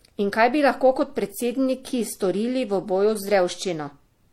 In kaj bi lahko kot predsedniki storili v boju z revščino?